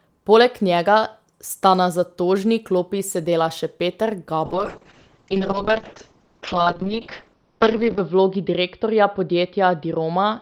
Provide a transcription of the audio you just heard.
Poleg njega sta na zatožni klopi sedela še Peter Gabor in Robert Kladnik, prvi v vlogi direktorja podjetja Diroma,